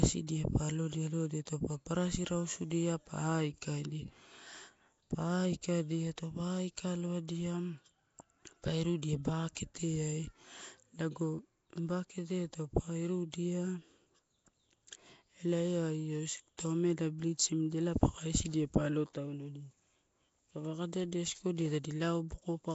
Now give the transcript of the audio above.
barasidia, pa alodia taup a barasi rausudia, pa aikadia. Pa aikadia, taupe aikaloadia, pa irudia bak et eai lago baketeai taupe irudia, elai eeia io taupe amela blitsimdia ela pa kaisidia pa alo tau lo dia. Taupa kadadia sikodia tadi auboko pa